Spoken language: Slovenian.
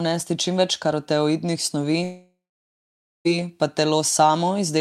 vnesti čim več karotenoidnih snovi, pa telo samo izdela